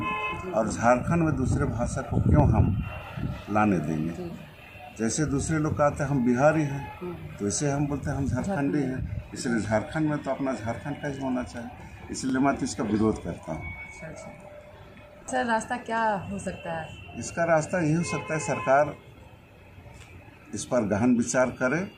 कहेंगे और झारखंड में दूसरे भाषा को क्यों हम लाने देंगे जैसे दूसरे लोग कहते हैं हम बिहारी हैं हाँ। तो इसे हम बोलते हैं हम झारखंडी हैं इसलिए झारखंड में तो अपना झारखंड का ही होना चाहिए इसलिए मैं तो इसका विरोध करता हूँ अच्छा, अच्छा। सर रास्ता क्या हो सकता है इसका रास्ता यही हो सकता है सरकार इस पर गहन विचार करे